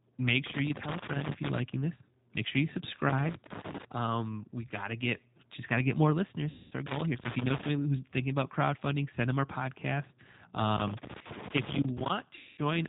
make sure you tell a friend if you're liking this. Make sure you subscribe. Um, we gotta get just gotta get more listeners. our goal here. So if you know somebody who's thinking about crowdfunding, send them our podcast. Um, if you want join